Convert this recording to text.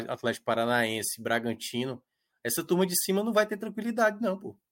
Atlético Paranaense, Bragantino, essa turma de cima não vai ter tranquilidade, não, pô.